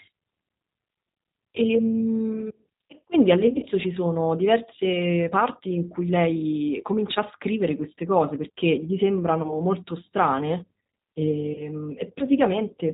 Ehm, E, quindi all'inizio ci sono diverse parti in cui lei comincia a scrivere queste cose perché gli sembrano molto strane ehm, e, praticamente